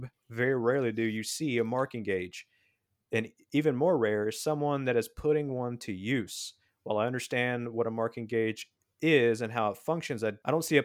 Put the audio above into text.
very rarely do you see a marking gauge, and even more rare is someone that is putting one to use. While I understand what a marking gauge is and how it functions, I, I don't see a